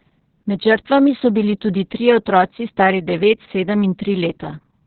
Med žrtvami so bili tudi trije otroci stari devet, sedem in tri leta.